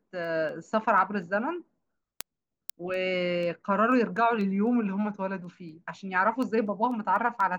آه، سفر عبر الزمن وقرروا يرجعوا لليوم اللي هم اتولدوا فيه عشان يعرفوا ازاي باباهم اتعرف على